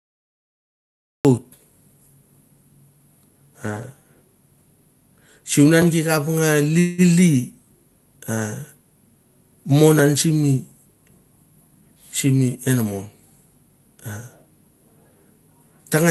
matgot. sunan gi kap nga